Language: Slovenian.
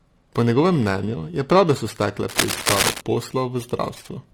Po njegovem mnenju je prav da so stekle preiskave poslov v zdravstvu.